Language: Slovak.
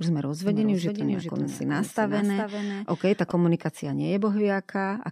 už sme rozvedení, už je to nejako si nastavené, OK, tá komunikácia nie je bohviaká a